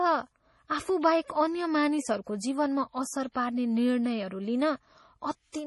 आफूबाहेक अन्य मानिसहरूको जीवनमा असर पार्ने निर्णयहरू लिन अति